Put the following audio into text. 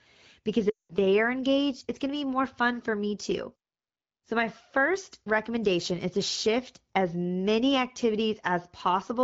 Because they are engaged, it's going to be more fun for me too. So, my first recommendation is to shift as many activities as possible